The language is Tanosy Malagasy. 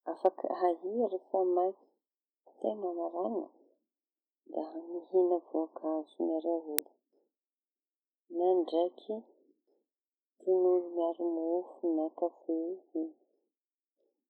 afaky ahia rehefa maika teña maraiña. Da mihiña voankazo miaro iaorta na ndraiky roñono miaro mofo na kafe